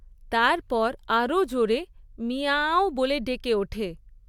তারপর আরও জোরে মিয়াআআঁও বলে ডেকে ওঠে।